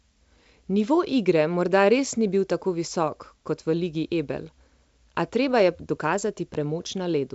Nivo igre morda res ni bil tako visok, kot v Ligi Ebel, a treba je dokazati premoč na ledu.